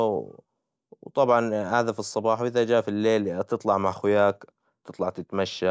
، طبعاً هذا فى الصباح وإذا جاء فى الليل بتطلع مع خوياك ، تطلع تتمشى